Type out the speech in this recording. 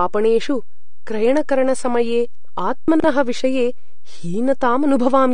आपणेषु क्रयणकरणसमये आत्मनः विषये हीनताम् अनुभवामि।